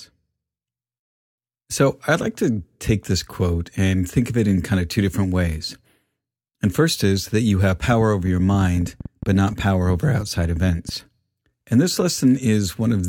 So, I'd like to take this quote and think of it in kind of two different ways. And first is that you have power over your mind, but not power over outside events. And this lesson is one of